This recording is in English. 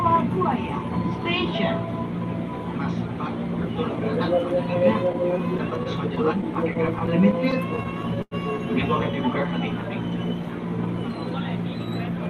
Nawagoya Station. Mas, Pak, ya, dapat sesuai jalan pakai kereta limited. Pintu dibuka hati-hati.